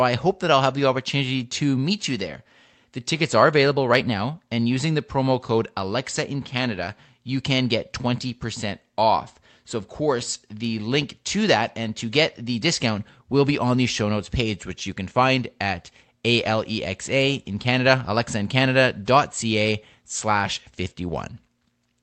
I hope that I'll have the opportunity to meet you there. The tickets are available right now, and using the promo code Alexa in Canada, you can get 20% off. So, of course, the link to that and to get the discount will be on the show notes page, which you can find at a L E X A in Canada, alexaincanada.ca slash 51.